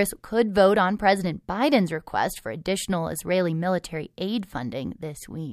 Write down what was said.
could vote on President Biden's request for additional Israeli military aid funding this week.